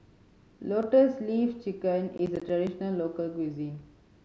Lotus Leaf Chicken is a traditional local cuisine